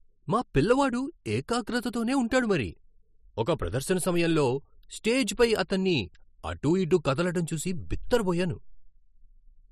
మా పిల్లవాడు ఏకాగ్రతతోనే ఉంటాడు మరి, ఒక ప్రదర్శన సమయంలో స్టేజ్ పై అతన్ని అటుఇటు కదలటం చూసి బిత్తరపోయాను.